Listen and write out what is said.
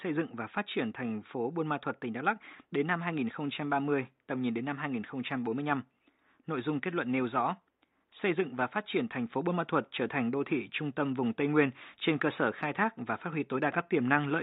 xây dựng và phát triển thành phố Buôn Ma Thuật tỉnh Đắk Lắk đến năm 2030, tầm nhìn đến năm 2045. Nội dung kết luận nêu rõ: xây dựng và phát triển thành phố Buôn Ma Thuột trở thành đô thị trung tâm vùng Tây Nguyên trên cơ sở khai thác và phát huy tối đa các tiềm năng lợi